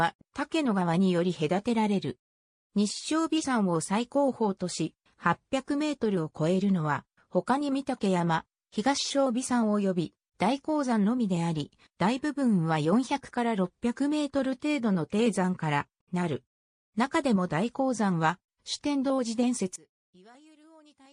は竹野川により隔てられる。日照美山を最高峰とし、800メートルを超えるのは、他に御岳山、東小尾山及び大鉱山のみであり、大部分は400から600メートル程度の低山からなる。中でも大鉱山は、主天道寺伝説、いわゆる鬼退